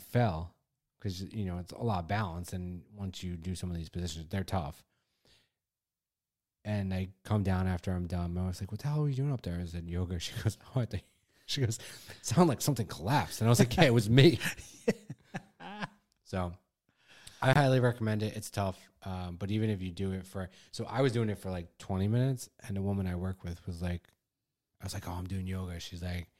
fell because you know it's a lot of balance, and once you do some of these positions, they're tough. And I come down after I'm done. I was like, "What the hell are you doing up there?" I said, "Yoga." She goes, "Oh, I thought She goes, "Sound like something collapsed," and I was like, "Yeah, it was me." so, I highly recommend it. It's tough, um, but even if you do it for, so I was doing it for like 20 minutes, and the woman I work with was like, "I was like, oh, I'm doing yoga." She's like,